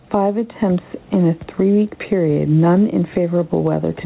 Five attempts in a three-week period, none in favorable weather